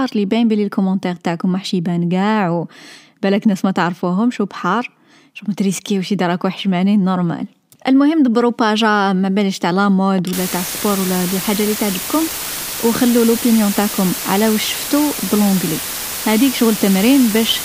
لي باين بلي الكومونتير تاعكم ماحش يبان كاع و بالك ناس ما تعرفوهمش وبحار شو متريسكي وشي دراك وحشماني نورمال المهم دبروا باجا ما بالش تاع لا مود ولا تاع سبور ولا لي حاجه اللي تعجبكم وخلوا لوبينيون تاعكم على وش شفتو بلونجلي هذيك شغل تمرين باش